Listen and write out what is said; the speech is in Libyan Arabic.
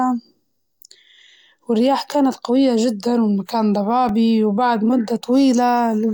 والرياح كانت قوية جداً والمكان ضبابي وبعد مدة طويلة لقوا